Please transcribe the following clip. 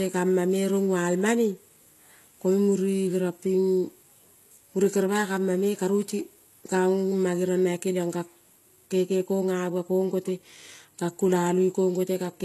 gama me rong val ma me koiung, mure geriong ping mure kere bai gama me karu ti, geriong naio keliong ka keke konga bua kong, konte kang kulalui kong kote kang